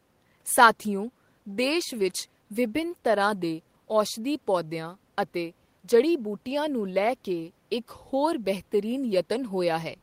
ਸਾਥੀਓ, ਦੇਸ਼ ਵਿੱਚ ਵਿਭਿੰਨ ਤਰ੍ਹਾਂ ਦੇ ਔਸ਼ਧੀ ਪੌਦਿਆਂ ਅਤੇ ਜੜੀ ਬੂਟੀਆਂ ਨੂੰ ਲੈ ਕੇ ਇੱਕ ਹੋਰ ਬਿਹਤਰੀਨ ਯਤਨ ਹੋਇਆ ਹੈ।